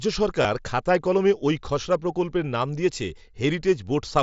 সরকার খাতায়কলমে, ওই খসড়া প্রকল্পের নাম দিয়েছে, হেরিটেজ বোট